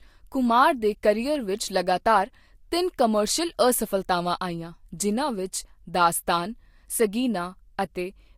ਕੁਮਾਰ ਦੇ ਕਰੀਅਰ ਵਿੱਚ ਲਗਾਤਾਰ ਤਿੰਨ ਕਮਰਸ਼ੀਅਲ ਅਸਫ਼ਲਤਾਵਾਂ ਆਈਆਂ ਜਿਨ੍ਹਾਂ ਵਿੱਚ 'ਦਾਸਤਾਨ', 'ਸਗੀਨਾ' ਅਤੇ